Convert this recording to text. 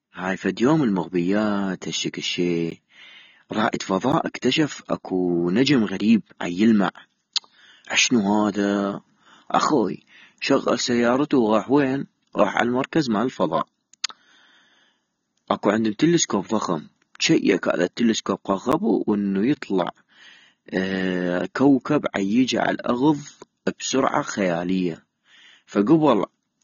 هاي فد يوم المغبيات هشكل شي ، رائد فضاء اكتشف اكو نجم غريب عيلمع، اشنو هذا ؟ اخوي شغل سيارتو وغاح وين ، غاح عالمركز مال فضاء، اكو عندم تلسكوب ضخم ، جيك هذا التلسكوب قغبو وانو يطلع كوكب عيجي عالاغض بسرعة خيالية ، فكبل